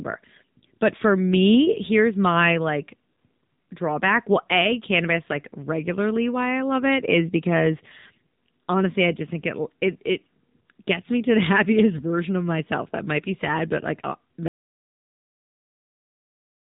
sober. But for me, here's my like drawback? Well, A, cannabis, like regularly, why I love it is because honestly, I just think it, it, it, gets me to the happiest version of myself that might be sad but like uh,